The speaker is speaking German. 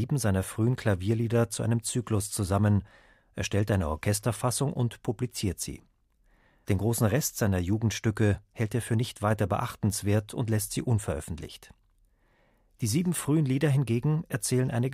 sieben seiner frühen Klavierlieder zu einem Zyklus zusammen, erstellt eine Orchesterfassung und publiziert sie. Den großen Rest seiner Jugendstücke hält er für nicht weiter beachtenswert und lässt sie unveröffentlicht. Die sieben frühen Lieder hingegen erzählen eine